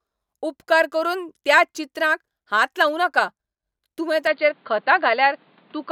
उपकार करून त्या चित्रांक हात लावूं नाका! तुवें ताचेर खतां घाल्यार तुका